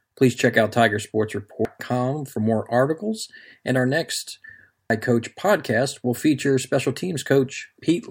Please check out tigersportsreport.com for more articles. And our next I Coach podcast will feature special teams coach Pete